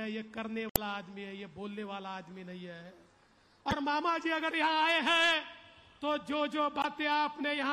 है ये करने वाला आदमी है ये बोलने वाला आदमी नहीं है और मामा जी अगर यहां आए हैं तो जो जो बातें आपने यहां